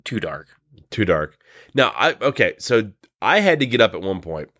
too dark. Too dark. Now, I okay, so I had to get up at one point.